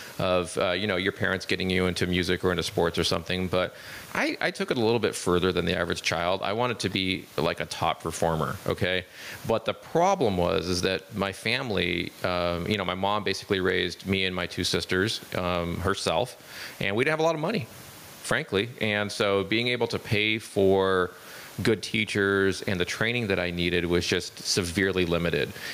of uh, you know your parents getting you into music or into sports or something. But I, I took it a little bit further than the average child. I wanted to be like a top performer, okay? But the problem was is that my family, um, you know, my mom basically raised me and my two sisters um, herself and we didn't have a lot of money, frankly. And so being able to pay for good teachers and the training that I needed was just severely limited.